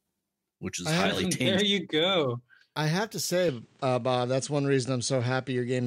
which is I highly There you go. I have to say, uh, Bob, that's one reason I'm so happy your game